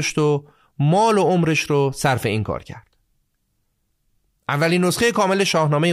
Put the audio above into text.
و مال و عمرش رو صرف این کار کرد اولین نسخه کامل شاهنامه